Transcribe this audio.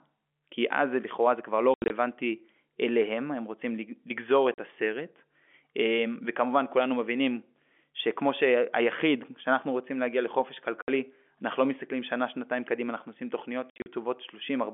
כי אז זה לכאורה, זה כבר לא רלוונטי אליהם, הם רוצים לגזור את הסרט. אמ, וכמובן כולנו מבינים שכמו שהיחיד, כשאנחנו רוצים להגיע לחופש כלכלי, אנחנו לא מסתכלים שנה, שנתיים קדימה, אנחנו עושים תוכניות שיהיו טובות 30-40